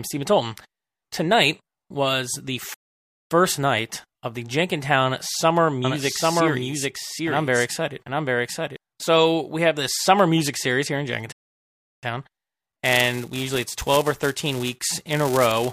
Stephen Tolton. Tonight was the first night of the Jenkintown Summer Music Series, and I'm very excited. So, we have this summer music series here in Jenkintown, and we usually it's 12 or 13 weeks in a row